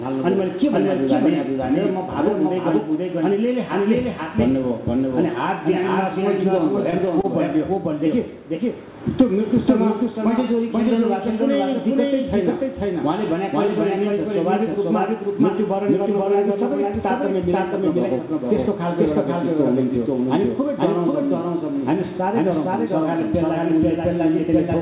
थाल्नुभयो अनि मैले के भनेर दुधाने भनेर म भावुक हुँदै गएँ अनि लेले हातले भन्नुभयो अनि हात ज्ञानिदासँग जुगाउनु भयो यार को बलियो देखिस् त्यो मृत्युसँग बैठे जोरी खेलिरहनु भएको छ कुनै दिक्कतै छैन उहाँले भने करिब करिब मिल्छ स्वाभाविक रूपमा मृत्यु वरण गर्नको लागि सबै तारतम्य मिलाइसक्नु भएको त्यस्तो खालको एउटा व्यक्तित्व हुनुहुन्थ्यो हामी खुबै डराउँछौँ नि हामी साह्रै डराउँछौँ सरकारले पेल लागि उसले पेल लागि त्यसले ठोक